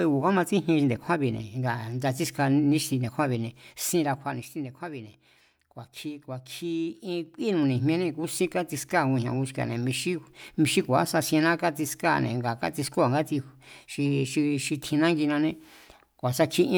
juego̱ kámatsíjien xi nde̱kjúánbine̱ ngaa̱ a̱ nchatsíska níxti nde̱kjúánbi̱, sinra̱ kju̱a̱ ni̱xti nde̱kjúánbi̱ne̱. Ku̱a̱kji ku̱a̱kji ien kúíenu̱ ni̱jmienée̱ kúsín kátsikáa ngujña̱ nguski̱a̱ne̱ mi xí, mi xí ku̱a̱ ásasiená kátsiskáane̱ ngaa̱ kátsiskóo̱a ngátsi, ngátsi xi, xi tjin nanginanné, ku̱a̱sakji